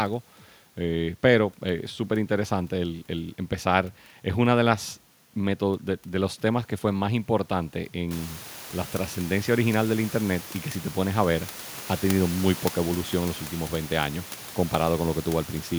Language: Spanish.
eh, pero eh, es súper interesante el, empezar. Es una de las de, de los temas que fue más importante en la trascendencia original del Internet y que si te pones a ver, ha tenido muy poca evolución en los últimos 20 años comparado con lo que tuvo al principio.